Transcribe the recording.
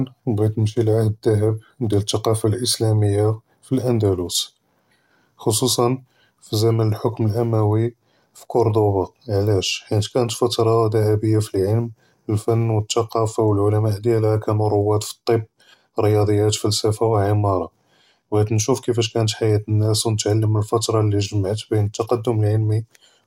בעית נמשי לעהד אלדהב דיאל ת׳קאפה אלאסלאמיה פלאנדלוס, ח׳צוען זמנ אלחכם אלאמוי פכורדובא, ועלאש? חית כאנת פטרה דהביה פלעילם, פן ות׳קאפה, ואלעולמא דיאולהא כאנו ראד פי טב, ריאצ׳יאת, פלספה ועימארה, בעית נשוף כיפאש כאנת חיאת אלנאס ונתעלם מן אלפטרה לי גמעת בין אלתקדם אלעילמי